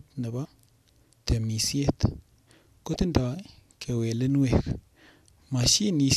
nebo temishet kotindoi kewelinwek mashinishechu